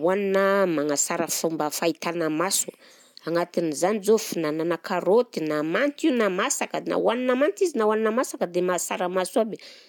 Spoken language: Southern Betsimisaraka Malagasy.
hohanina magnasara fomba fahitana maso anatin'izany zao fihinanana karôty na manta io na masaka na hohanina manta izy na hohanina masaka dia mahasara maso aby,